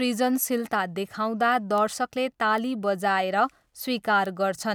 सृजनशीलता देखाउँदा दर्शकले ताली बजाएर स्वीकार गर्छन्।